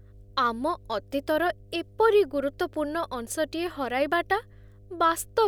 ଆମ ଅତୀତର ଏପରି ଗୁରୁତ୍ୱପୂର୍ଣ୍ଣ ଅଂଶଟିଏ ହରାଇବାଟା ବାସ୍ତବିକ